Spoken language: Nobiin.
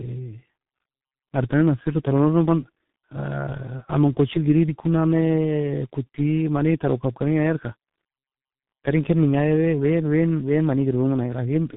nartani nassei log taron nanne man aman kochil graidei ku nanne, koti i mani, taron kabkani iginan gairka, taren ken men ga ayiae wae wae wean maniga erbirmo aye, لكن